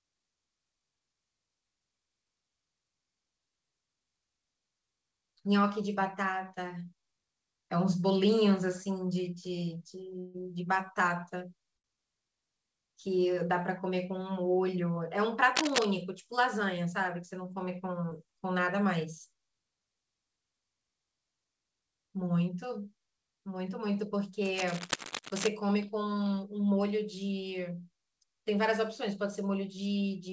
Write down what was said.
Nhoque de batata. É uns bolinhos assim de, de, de, de batata que dá pra comer com um molho. É um prato único, tipo lasanha, sabe? Que você não come com, com nada mais. Muito, muito, muito, porque você come com um molho de. Tem várias opções, pode ser molho de,